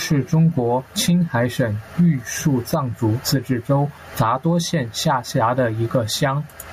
是中国青海省玉树藏族自治州杂多县下辖的一个乡。